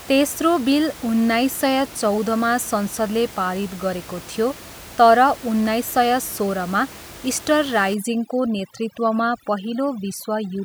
तेस्रो बिल उन्नाइस सय चौधमा संसदले पारित गरेको थियो, तर उन्नाइस सय सोह्रमा इस्टर राइजिङको नेतृत्वमा पहिलो विश्वयुद्धको